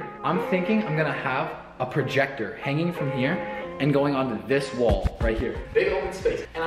I'm thinking I'm gonna have a projector hanging from here and going onto this wall right here. Big open space. And